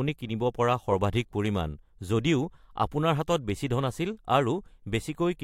আপুনি কিনিব পৰা সৰ্বাধিক পৰিমাণ, যদিও আপোনাৰ হাতত বেছি ধন আছিল আৰু বেছিকৈ